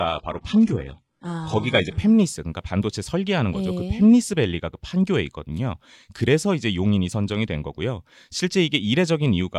바로 판교예요. 아. 거기가 이제 펩리스 그러니까 반도체 설계하는 거죠. 그 예. 그 펩리스 밸리가 그 판교에 있거든요. 그래서 이제 용인이 선정이 된 거고요. 실제 이게 이례적인 이유가